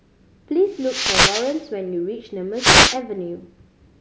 please look for Laurence when you reach Nemesu Avenue